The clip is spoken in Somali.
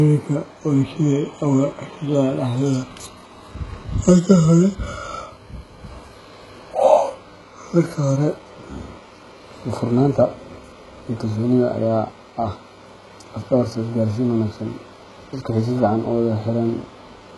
xiriirka bulshada ama shaqada dhexdeeda. Marka hore, furfurnaanta iyo kalsoonida ayaa ah laf-dhabarta isgaarsiin wanaagsan. Dadku waxay si fiican u wada xiriiraan